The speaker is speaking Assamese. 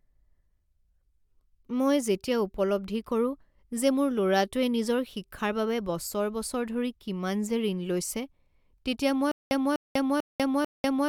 মই যেতিয়া উপলব্ধি কৰোঁ যে মোৰ ল'ৰাটোৱে নিজৰ শিক্ষাৰ বাবে বছৰ বছৰ ধৰি কিমান যে ঋণ লৈছে তেতিয়া মই